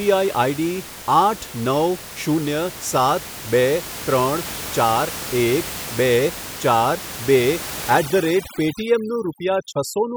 UPI ID આઠ નવ શૂન્ય સાત બે ત્રણ ચાર એક બે ચાર બે ઍટ ધ રૅટ પૅટીએમનું રૂપિયા છસોનું